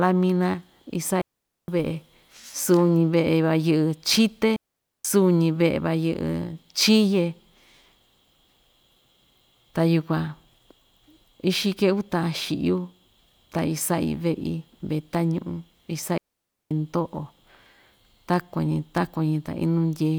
lamina isa'i ve'e suñi ve'e van yɨ'ɨ chité suñi ve'e van yɨ'ɨ chiye ta yukuan ixi‑ke uu ta'a xi'yu ta isa'i ve'i ve'e ta'an ñu'un isa'i ndo'o takuan‑ñi takuan‑ñi ta indu ndyei.